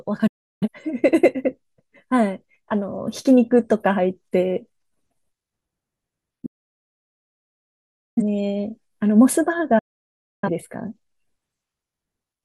う、わかはい。あの、ひき肉とか入って。でね。あの、モスバーガですか